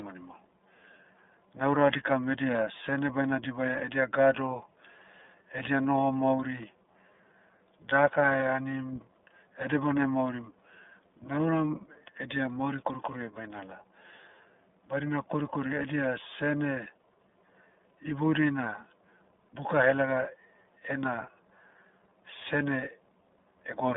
taunimanima. Naura dikam edia sene baina dibaia edia gado, edia noho mauri, daka eanim, edebana emaurim, nauram, edia mauri korikori'ai bainala. Badina korikori edia sene, iboudiai na, buka helaga ena, sene, egwauraiam.